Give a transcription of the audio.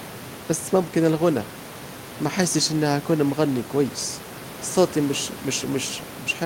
بس يمكن الغنى مهحسش اني هكون مغني كويس، صوتي مش مش